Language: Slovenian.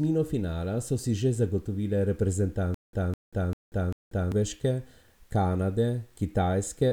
Osmino finala so si že zagotovile reprezentance Norveške, Kanade, Kitajske,